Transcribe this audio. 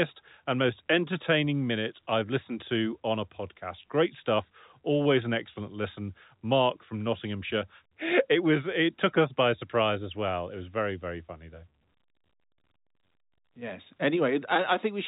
and most entertaining minute I've listened to on a podcast. Great stuff, always an excellent listen. Mark from Nottinghamshire. It was. It took us by surprise as well. It was very very funny though. Yes. Anyway, I, I, think we